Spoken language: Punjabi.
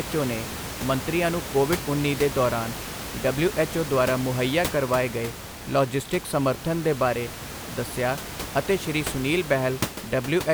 ਨੇ ਮੰਤਰੀਆਂ ਨੂੰ ਕੋਵਿਡ ਉੱਨੀ ਦੇ ਦੌਰਾਨ ਡਬਲਯੂਐੱਚਓ ਦੁਆਰਾ ਮੁਹੱਈਆ ਕਰਵਾਏ ਗਏ ਲੌਜਿਸਟਿਕ ਸਮਰਥਨ ਦੇ ਬਾਰੇ ਦੱਸਿਆ ਅਤੇ ਸ਼੍ਰੀ ਸੁਨੀਲ ਬਹਲ ਡਬਲਯੂਐੱਚਓ